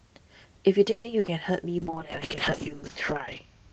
if you think you can hurt me more than I can hurt you try